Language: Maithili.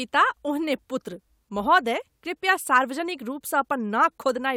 पिता, ओहने पुत्र। महोदय, कृपया सार्वजनिक रूपसँ अपन नाक खोधनाय